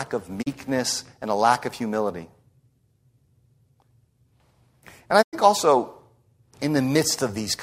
of meekness, and a lack of humility. And I think also in the midst of these